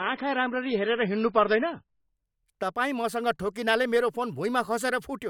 आँखा राम्ररी हेरेर हिँड्नुपर्दैन? तपाईँ मसँग ठोक्किनाले मेरो फोन भुइँमा खसेर फुट्यो।